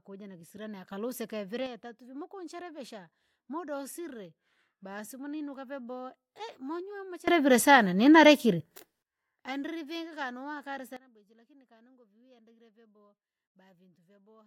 kuja na kisira nakaruse ke vera tatu mukunjerevesha, mudosiree basi mwinunika ve boha munywe mcherevire sana ninarekire. Andirive ghanua ghalisire mwijire lakini khananguvu viandaile ve boha. Ba vintu ve boha